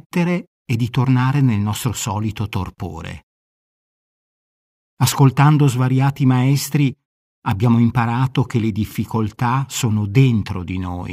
smettere e di tornare nel nostro solito torpore. Ascoltando svariati maestri abbiamo imparato che le difficoltà sono dentro di noi,